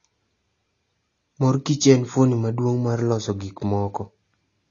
Mor kich en fuoni maduong' mar loso gik moko.